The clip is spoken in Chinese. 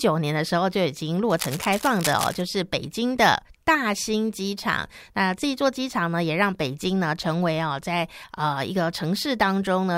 九年的时候就已经落成开放的哦，就是北京的大兴机场。那这座机场呢，也让北京呢成为哦，在呃一个城市当中呢，